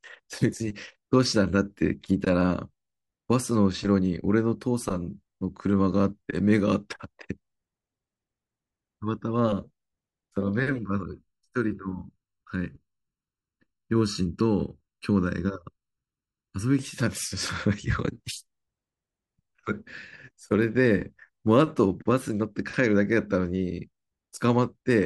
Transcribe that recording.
そいつにどうしたんだって聞いたら、バスの後ろに俺の父さんの車があって、目があった。ってたまたま、そのメンバーの一人の、はい、両親と兄弟が遊びに来てたんですよ、その日本に。それで、もうあとバスに乗って帰るだけだったのに、捕まって、